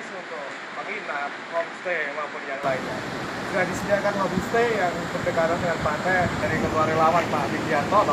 untuk menginap, homestay maupun yang lainnya. Sudah disediakan homestay yang berdekatan dengan pantai dari ketua relawan Pak Widiantono